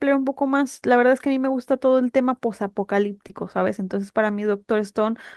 ampliar un poco más. La verdad es que a mí me gusta todo el tema posapocalíptico, ¿sabes? Entonces para mí Doctor Stone